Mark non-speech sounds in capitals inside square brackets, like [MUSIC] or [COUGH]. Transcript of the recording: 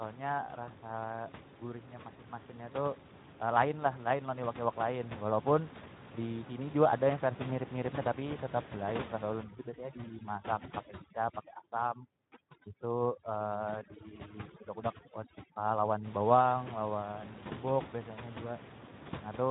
Soalnya rasa gurih masin- masin nya tu lain lah lain lawan iwak- iwak lain walaupun di sini jua ada yang versi mirip- mirip nya tapi tetap lain rasa ulun biasa- biasanya di masak pakai kicap pakai asam habis tu [HESITATION] diudak- udak [HESITATION] lawan bawang lawan lombok biasanya jua na tu